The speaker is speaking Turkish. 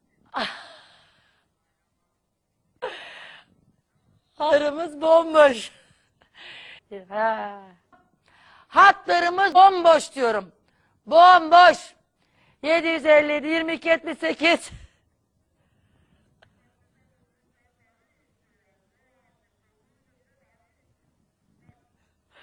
Ah. Hatlarımız bomboş. Hatlarımız bomboş diyorum. Bomboş. 757, 22, 78.